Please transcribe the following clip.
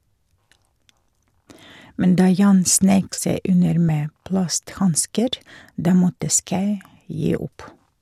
Men da Jan sneik seg under med plasthansker, da måtte Schau gi opp.